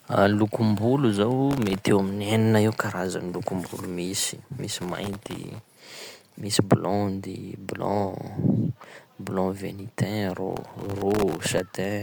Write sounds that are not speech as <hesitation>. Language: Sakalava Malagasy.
<hesitation> Lokom-bolo zao, mety eo amin'ny enina eo karazan'ny lokom-bolo misy: misy mainty, <noise> misy blonde i, blanc an, <noise> blanc vénitien arô, roux, châtain,